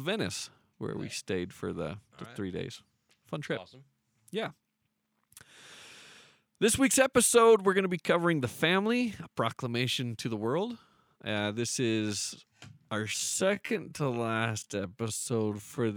Venice where right. we stayed for the, the right. three days. Fun trip. Awesome. Yeah. This week's episode, we're going to be covering the family, a proclamation to the world. Uh, this is our second to last episode for